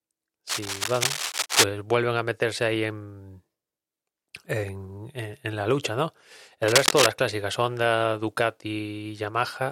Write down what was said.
si bueno, pues vuelven a meterse ahí en, en, la lucha, ¿no? El resto, las clásicas Honda, Ducati, Yamaha,